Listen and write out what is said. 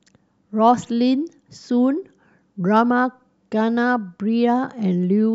Rosaline Soon Rama Kannabiran and Liu